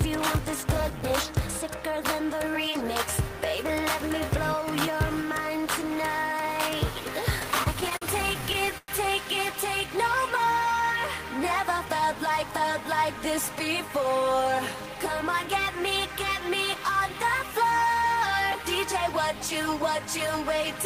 you want this goodness Sicker than the remix Baby, let me blow your mind tonight I can't take it, take it, take no more Never felt like, felt like this before Come on, get me, get me on the floor DJ, what you, what you waiting